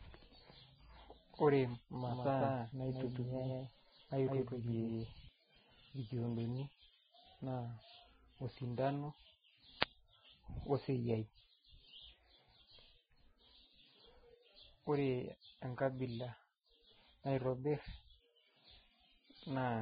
Ore imasaa naitumiai aitobirie irkiondoni naa osindano oseyiai. Ore enkabila naitobir